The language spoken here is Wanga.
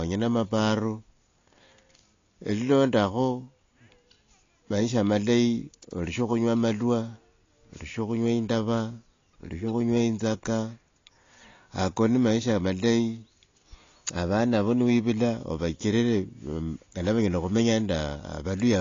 mukhonyane maparo, eelilondakho, maisha malayi oleshe khungw’a malwa, oleshe khunywa indava oleshe khunywa itsaka. Ako niko maisha malayi, avana vo nowivula, ovachelele valeshinga vanyela khumenya nende avaluhya